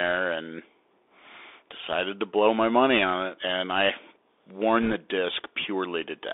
there and decided to blow my money on it. And I worn the disc purely to